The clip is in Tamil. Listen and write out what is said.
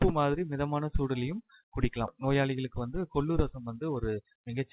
மாதிரி மிதமான சூடுலையும் குடிக்கலாம் நோயாளிகளுக்கு வந்து கொள்ளு ரசம் வந்து ஒரு